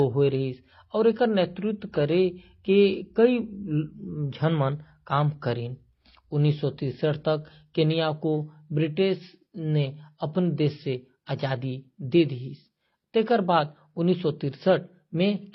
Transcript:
तक ए क्षेत्र म पहुंच गे। केन्या एक बहु-जातीय राज्य हावय, जेकर सीमा अफ्रीका के बंटू, नीलो-सहारा अउ एफ्रो-एशियाई जातीय-भाषाई क्षेत्र के चौराहे म